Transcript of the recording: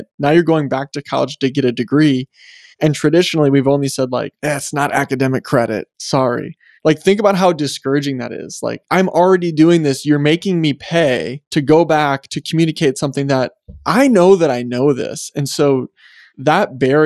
Now you're going back to college to get a degree. And traditionally, we've only said, like, that's eh, not academic credit. Sorry. Like, think about how discouraging that is. Like, I'm already doing this. You're making me pay to go back to communicate something that I know that I know this. And so that barrier